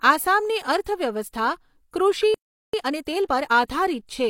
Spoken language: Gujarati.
આસામની અર્થવ્યવસ્થા કૃષિ અને તેલ પર આધારિત છે.